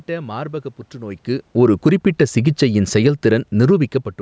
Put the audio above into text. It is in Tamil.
மார்பக புற்றுநோய்க்கு ஒரு குறிப்பிட்ட சிகிச்சையின் செயல்திறன் நிரூபிக்கப்பட்டுள்ளது.